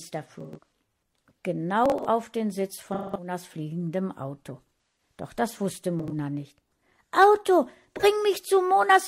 flog. Genau auf den Sitz von Monas fliegendem Auto. Doch das wusste Mona nicht. Auto, bring mich zu Monas